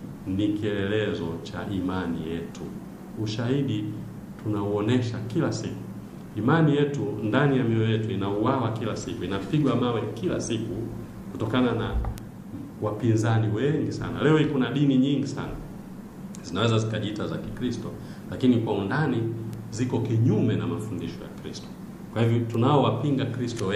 ni kielelezo cha imani yetu. Ushahidi tunauonesha kila siku. Imani yetu ndani ya mioyo yetu inauawa kila siku, inapigwa mawe kila siku kutokana na wapinzani wengi sana. Leo kuna dini nyingi sana zinaweza zikajiita za Kikristo, lakini kwa undani ziko kinyume na mafundisho ya Kristo. Kwa hivyo tunaowapinga Kristo